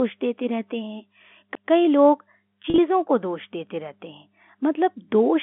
दोष देते रहते हैं कई लोग चीज़ों को दोष देते रहते हैं मतलब दोष